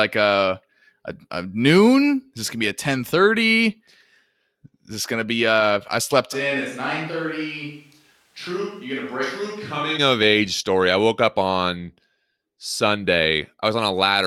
like a, a, a noon this can be a 10 30 this gonna be uh i slept in it's 9 30 true you're gonna break true coming of age story i woke up on sunday i was on a ladder